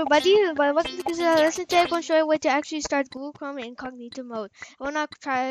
everybody. Welcome to the uh, lesson today. I'm going to show you way to actually start Google Chrome in incognito mode. I will not try